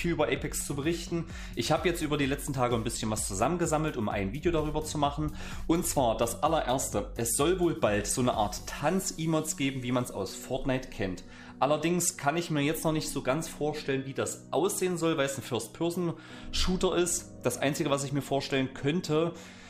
viel über Apex zu berichten. Ich habe jetzt über die letzten Tage ein bisschen was zusammengesammelt, um ein Video darüber zu machen. Und zwar das allererste, es soll wohl bald so eine Art Tanz-Emotes geben, wie man es aus Fortnite kennt. Allerdings kann ich mir jetzt noch nicht so ganz vorstellen, wie das aussehen soll, weil es ein First-Person-Shooter ist. Das einzige, was ich mir vorstellen könnte,